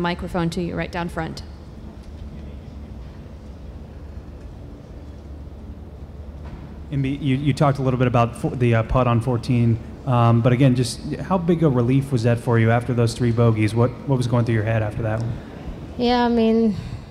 microphone to you right down front. Inbee, you, you talked a little bit about the uh, putt on 14, um, but again, just how big a relief was that for you after those three bogeys? What what was going through your head after that one? Yeah, I mean,